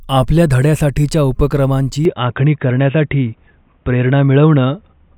आपल्या धड्यासाठीच्या उपक्रमांची आखणी करण्यासाठी प्रेरणा मिळवणं